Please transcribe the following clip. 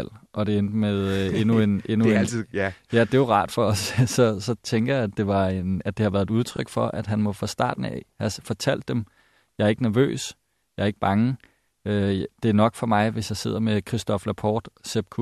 og det endte med øh, endnu en... Endnu det er altid, ja. Ja, det er jo rart for os. så, så tænker jeg, at det, var en, at det har været et udtryk for, at han må fra starten af have fortalt dem, jeg er ikke nervøs, jeg er ikke bange, øh, det er nok for mig, hvis jeg sidder med Christophe Laporte, Sepp